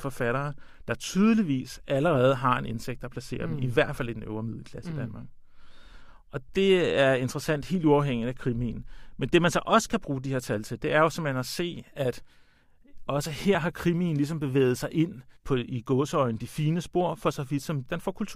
forfattere, der tydeligvis allerede har en indsigt, der placerer mm. dem, i mm. hvert fald i den øvre middelklasse mm. i Danmark. Og det er interessant, helt uafhængigt af krimien. Men det, man så også kan bruge de her tal til, det er jo simpelthen at se, at også her har krimien ligesom bevæget sig ind på i gåseøjen, de fine spor, for så vidt som den får